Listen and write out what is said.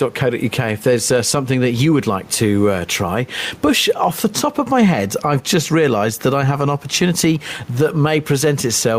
absoluteradio.co.uk if there's uh, something that you would like to uh, try. Bush, off the top of my head, I've just realised that I have an opportunity that may present itself